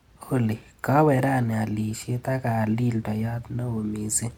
Olly, kawe rani alishet akaal dildoyat neoo missing.